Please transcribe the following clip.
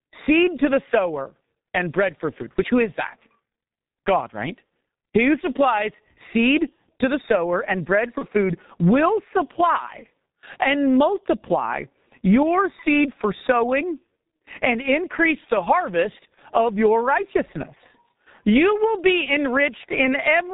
seed to the sower and bread for food, which who is that? God, right? He who supplies seed to the sower and bread for food will supply and multiply your seed for sowing and increase the harvest of your righteousness. You will be enriched in every